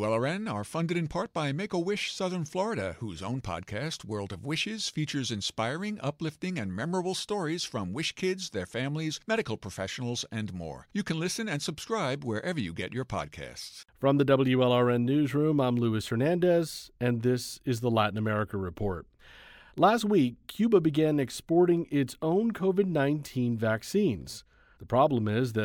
WLRN are funded in part by Make a Wish Southern Florida, whose own podcast, World of Wishes, features inspiring, uplifting, and memorable stories from wish kids, their families, medical professionals, and more. You can listen and subscribe wherever you get your podcasts. From the WLRN Newsroom, I'm Luis Hernandez, and this is the Latin America Report. Last week, Cuba began exporting its own COVID 19 vaccines. The problem is that